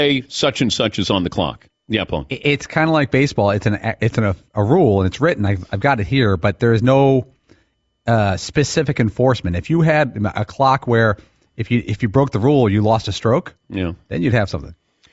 say such and such is on the clock. Yeah, Paul. It's kind of like baseball. It's an it's an, a, a rule and it's written. I've, I've got it here, but there is no uh, specific enforcement. If you had a clock where if you if you broke the rule, you lost a stroke. Yeah, then you'd have something.